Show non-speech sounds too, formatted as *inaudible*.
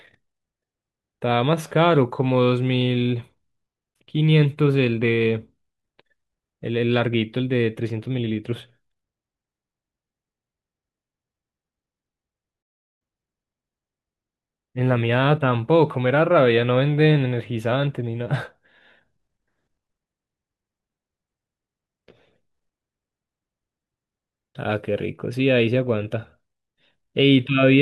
Estaba más caro, como dos mil quinientos el de... El, el larguito, el de 300 mililitros. En la mía tampoco, me da rabia, no venden energizantes ni nada. *laughs* Ah, qué rico, sí, ahí se aguanta. Y